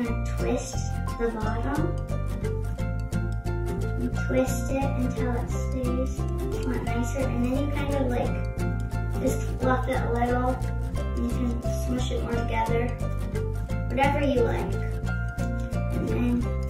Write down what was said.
twist the bottom you twist it until it stays a lot nicer, and then you kind of like just fluff it a little, and you can smush it more together, whatever you like. And then